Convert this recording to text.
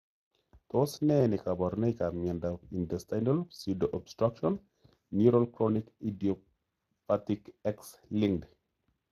Tos ne kabarunoikap miondop intestinal pseudoobstruction neuronal chronic idiopathic x linked?